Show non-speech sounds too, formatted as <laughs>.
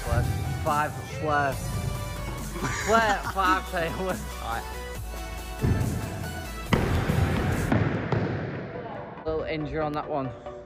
flare. Five flare. <laughs> flare. Five tailwhip. Alright. Little injury on that one.